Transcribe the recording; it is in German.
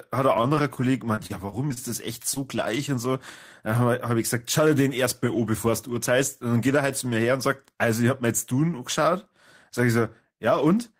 hat ein anderer Kollege gemeint, ja, warum ist das echt so gleich und so. Dann habe hab ich gesagt, schau dir den erst mal an, bevor du urteilst. Und dann geht er halt zu mir her und sagt, also ich habe mir jetzt Dune angeschaut. Sag ich so, ja und?